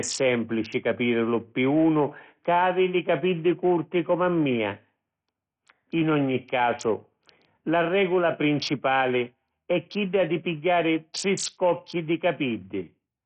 è sèmplici capìrilu pi unu ca havi li capiddi curti comu a mia. In ogni casu, la règula principali è chidda di pigghiari tri scocchi di capiddi